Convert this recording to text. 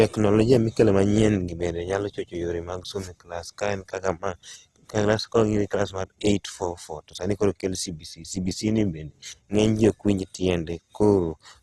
Teknolojia mikelo manyien gi bende nyalo chocho yore mag somo e class kaen kaka ma ka class mar 8-4-4 to sani koro okel CBC, CBC ni bende ng’eny ji okwinj tiende koro